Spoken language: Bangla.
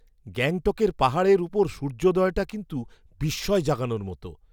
গ্যাংটকের পাহাড়ের ওপর সূর্যোদয়টা কিন্তু বিস্ময় জাগানোর মতন!